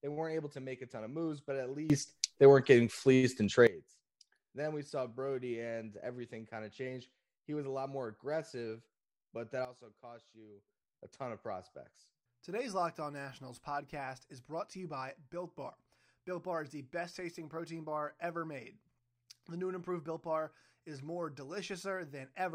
they weren't able to make a ton of moves, but at least they weren't getting fleeced in trades. Then we saw Brodie and everything kind of changed. He was a lot more aggressive, but that also cost you a ton of prospects. Today's Locked On Nationals podcast is brought to you by Built Bar. Built Bar is the best tasting protein bar ever made. The new and improved Built Bar is more deliciouser than ever.